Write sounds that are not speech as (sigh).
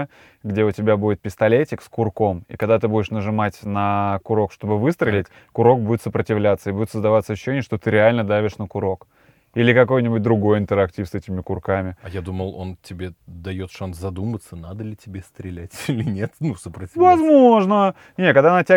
где у тебя будет пистолетик с курком, и когда ты будешь нажимать на курок, чтобы выстрелить, курок будет сопротивляться, и будет создаваться ощущение, что ты реально давишь на курок. Или какой-нибудь другой интерактив с этими курками. А я думал, он тебе дает шанс задуматься, надо ли тебе стрелять (laughs) или нет, ну, сопротивляться. Возможно. Не, когда натягиваешь,